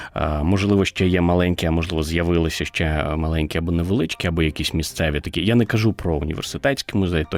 Можливо, ще є маленькі, а можливо, з'явилися ще маленькі або невеличкі, або якісь місцеві такі. Я не кажу про університетський музей